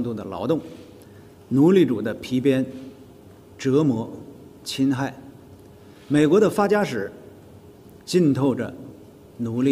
度的劳动、奴隶主的皮鞭折磨、侵害。美国的发家史浸透着奴隶